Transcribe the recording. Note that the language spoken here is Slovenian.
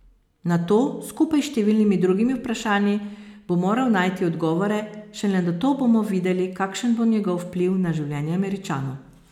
Na to, skupaj s številnimi drugimi vprašanji, bo moral najti odgovore, šele nato bomo videli, kakšen bo njegov vpliv na življenje Američanov.